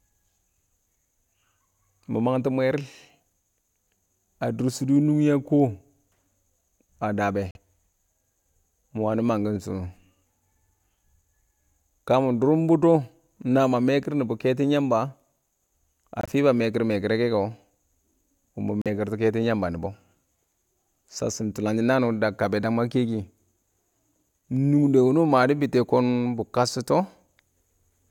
mɪn mangtɔ mweril a dʊr shɪdo nungi a kʊ a dabbe mɪn wangɪn inangkɪn shʊ kə mɪ dʊrrum botto wɪɪn ma mekɪrim yamba kɛtoon yamba a fɪ ba mekɪrmekɪrre kɛ kʊ wɪɪn mɪ mekɪrts kɛton yamba yamba shasshim tulangshim naan wɪɪn dang kəbɛ ma kɛ kɪ iɪng nunde wuni dɪ bɪtte kɪɪnn bɪ kəcchits yɛbʊ a kum wɪɪnshi chddɪtin iɪng babɪr